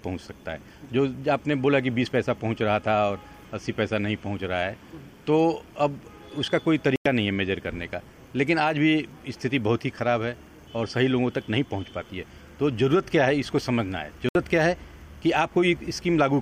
पहुंच सकता है जो आपने बोला कि 20 पैसा पहुंच रहा था और 80 पैसा नहीं पहुंच रहा है तो अब उसका कोई तरीका नहीं है मेजर करने का लेकिन आज भी स्थिति बहुत ही ख़राब है और सही लोगों तक नहीं पहुँच पाती है तो ज़रूरत क्या है इसको समझना है ज़रूरत क्या है कि आप कोई स्कीम लागू